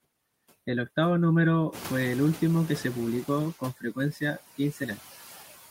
El octavo número fue el último que se publicó con frecuencia quincenal.